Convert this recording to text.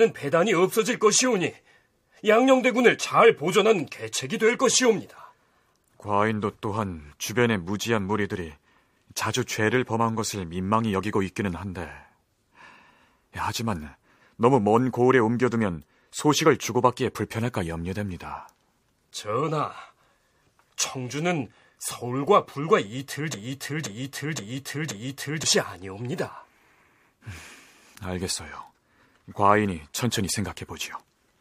배단이 없어질 것이오니 양녕대군을 잘 보존한 계책이 될 것이옵니다. 과인도 또한 주변의 무지한 무리들이 자주 죄를 범한 것을 민망히 여기고 있기는 한데 하지만 너무 먼 고을에 옮겨두면 소식을 주고받기에 불편할까 염려됩니다. 전하, 청주는 서울과 불과 이틀 곳이 아니옵니다. 알겠어요. 과인이 천천히 생각해 보지요.